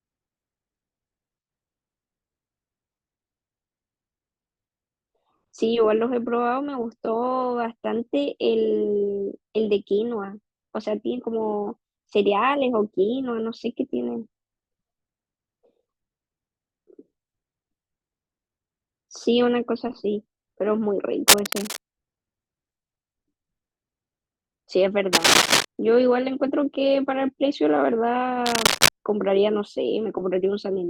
sí, igual los he probado, me gustó bastante el, el de quinoa. O sea, tiene como cereales o quinoa, no sé qué tienen. Sí, una cosa así, pero es muy rico ese. Sí, es verdad. Yo igual encuentro que para el precio, la verdad, compraría, no sé, me compraría un